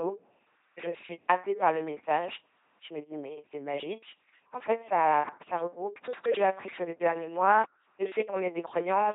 je suis happée par le message. Je me dis, mais c'est magique. En fait, ça, ça regroupe tout ce que j'ai appris sur les derniers mois, le fait qu'on ait des croyances,